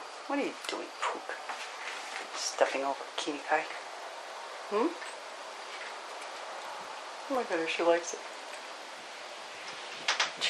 What are you doing, poop? Stepping over kini kai. Hmm? Oh my goodness, she likes it.